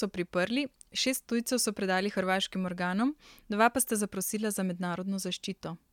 so priprli, šest tujcev so predali hrvaškim organom, dva pa sta zaprosila za mednarodno zaščito.